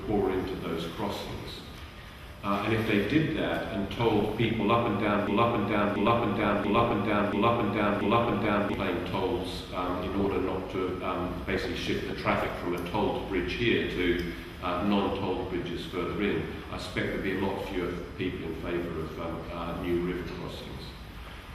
pour into those crossings. Uh, and if they did that and told people up and down paying tolls um, in order not to um, basically shift the traffic from a tolled bridge here to uh, non-tolled bridges further in, I expect there'll be a lot fewer people in favour of um, uh, new river crossings.